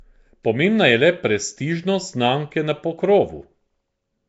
Pomembna je le prestižnost znamke na pokrovu.